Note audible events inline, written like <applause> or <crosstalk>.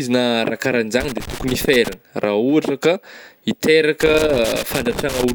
izy na arakaranjagny de tokogny hi feragna raha ohatra ka iteraka <hesitation> fandratragna